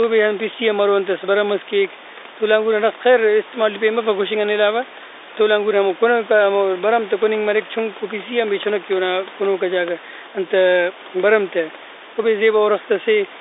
او بھی ہندن پِسی آن بارو انتس بھرم ئس کیک تولہ انگور نا رخت خیر استعمال ٹی پین بفک ہُشنگ آن علاوہ تولہ انگور نا ہموکنوکا ہمو بھرم تہ کُننگ مریک چُنکو پِسی آن بھی چُنک اے اونا کنوکا جاگہ انت بھرم تہ او بھی زیباؤ درخت سے